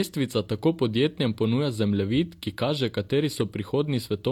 Lestvica tako podjetjem ponuja zemljevid, ki kaže, kateri so prihodnji svetovni